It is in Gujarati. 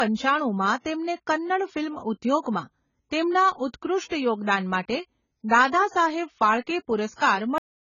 પંચાણુંમાં , તેમને કન્નડ ફિલ્મ ઉદ્યોગમાં તેમના ઉત્કૃષ્ટ યોગદાન માટે દાદાસાહેબ ફાળકે પુરસ્કાર